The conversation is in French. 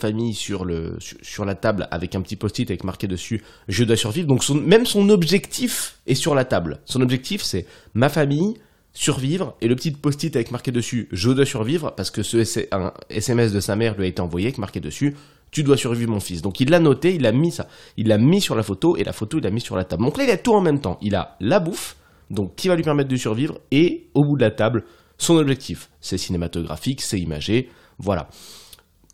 famille sur, le, sur, la table avec un petit post-it avec marqué dessus Je dois survivre. Donc, même son objectif est sur la table. Son objectif, c'est ma famille, survivre. Et le petit post-it avec marqué dessus Je dois survivre parce que ce SMS de sa mère lui a été envoyé avec marqué dessus tu dois survivre mon fils. Donc il l'a noté, il a mis ça, il l'a mis sur la photo et la photo il l'a mis sur la table. Donc là il a tout en même temps. Il a la bouffe, donc qui va lui permettre de survivre et au bout de la table son objectif. C'est cinématographique, c'est imagé, voilà.